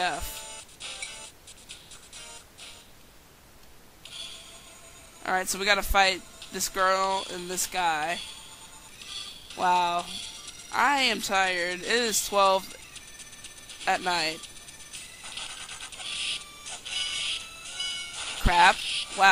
Alright, so we gotta fight this girl and this guy. Wow. I am tired. It is 12 at night. Crap. Wow,